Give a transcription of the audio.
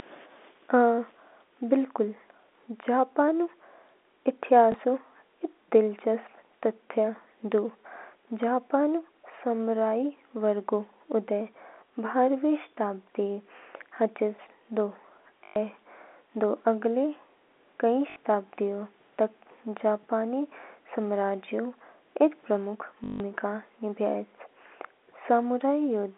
अ, बिल्कुल। जापानऊ इतिहासऊ इद दिलचस्प तथ्य दू। जापानऊ समुराई वर्गऊ उदय बारह वीं शताब्दी हाचिस दू, ऐ दोगे अगले कई शताब्दियों तक जापानी समाजऊ इद प्रमुख भूमिका निभयाच। समुराई